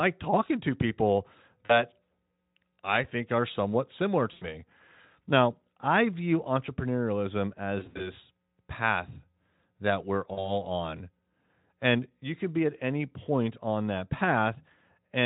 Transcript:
like talking to people that I think are somewhat similar to me. Now, I view entrepreneurialism as this path that we're all on. And you could be at any point on that path, and